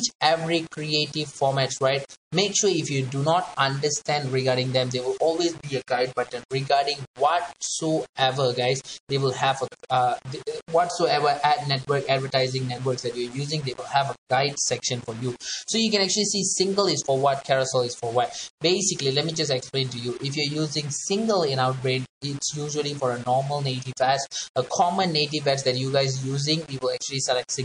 every creative formats right make sure if you do not understand regarding them there will always be a guide button regarding whatsoever guys they will have a uh, the, whatsoever ad network advertising networks that you're using they will have a guide section for you so you can actually see single is for what carousel is for what basically let me just explain to you if you're using single in outbrain it's usually for a normal native ads a common native ads that you guys using we will actually select